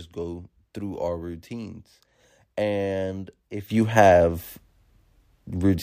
go through our routines. And if you have routines